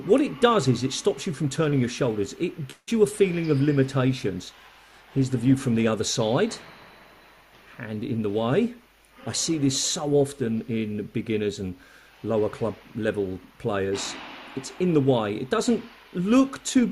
what it does is it stops you from turning your shoulders. It you a feeling of limitations. Here's the view from the other side. Hand in the way. I see this so often in beginners and lower club level players. It's in the way. It doesn't look too